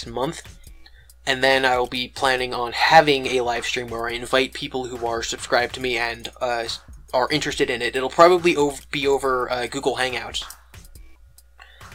month, and then I will be planning on having a live stream where I invite people who are subscribed to me and uh, are interested in it. It'll probably be over uh, Google Hangouts